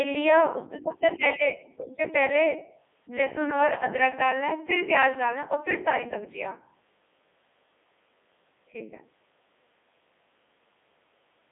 लिया उसमें सबसे पहले उसके पहले लहसुन और अदरक डालना है फिर प्याज डालना है और फिर सारी सब्जियां ठीक है